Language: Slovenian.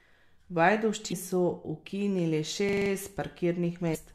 V Ajdovščini so ukinili šest parkirnih mest.